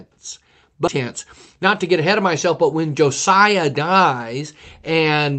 pretense not to get ahead of myself, but when Josiah dies and